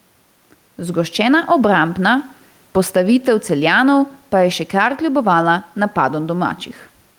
Zgoščena obrambna postavitev Celjanov pa je še kar kljubovala napadom domačih.